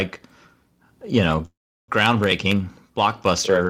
like you know groundbreaking blockbuster